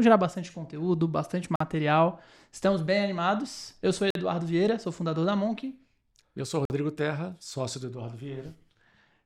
gerar bastante conteúdo, bastante material. Estamos bem animados. Eu sou Eduardo Vieira, sou fundador da Monkin. Eu sou Rodrigo Terra, sócio do Eduardo Vieira